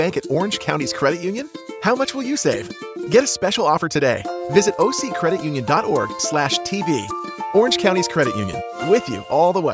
bank at Orange County's credit union? How much will you save? Get a special offer today. Visit occreditunion.org slash TV. Orange County's credit union, with you all the